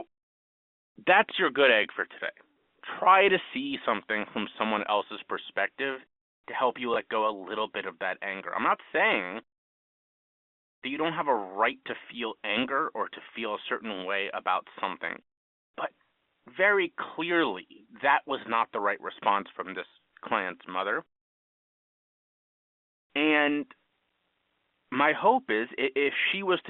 that's your good egg for today. Try to see something from someone else's perspective to help you let go a little bit of that anger. I'm not saying that you don't have a right to feel anger or to feel a certain way about something, but very clearly that was not the right response from this client's mother. And my hope is if she was to